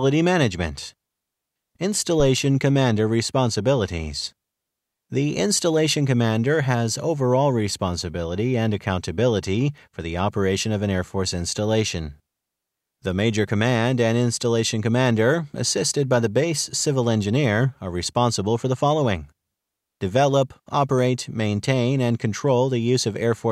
Management Installation Commander Responsibilities the installation commander has overall responsibility and accountability for the operation of an Air Force installation. The Major Command and installation commander, assisted by the base civil engineer, are responsible for the following develop, operate, maintain, and control the use of Air Force